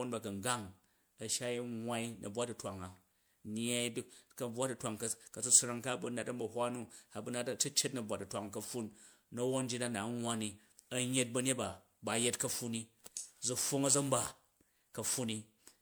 ba̱gmgang a̱ shai nwaai ka̱ bvwa du̱twang a, nyai du ka̱bvwa du̱twang ka̱tsutsran ba nat a̱mba̱hwa nu hat bu̱ nat a̱cecet na̱buwa du̱twang a ka̱pffun na̱won jit da nwwa a̱n yet ba̱nyet ba yet ka̱pffun ni zu pfwong an zan ba ka̱pffun niba